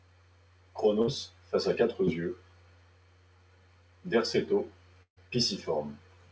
Chronos, face à quatre yeux, Derceto pisciforme ;